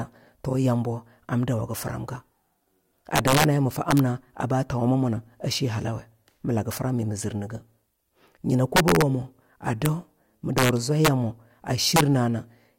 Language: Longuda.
ham dawagi framga adawa naeh mi fi amnina a tawa ma muna a shii halawe. nyina kobo wa mo a dau mi dauri zwayamo a shirna nah.